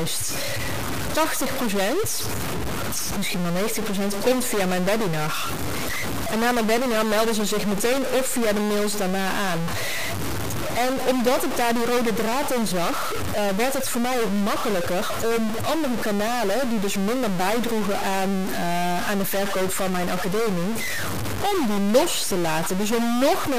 80%, misschien wel 90%, komt via mijn webinar. En na mijn webinar melden ze zich meteen of via de mails daarna aan. En omdat ik daar die rode draad in zag, eh, werd het voor mij ook makkelijker om andere kanalen, die dus minder bijdroegen aan, eh, aan de verkoop van mijn academie, om die los te laten. Dus om nog meer